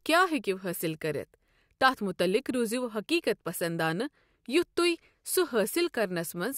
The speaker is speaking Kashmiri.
کیٛاہ ہیٚکِو حٲصِل کٔرِتھ، تَتھ مُتعلِق روزِو حقیت پَسندانہٕ یُتھ تُہۍ سُہ حٲصِل کرنس منٛز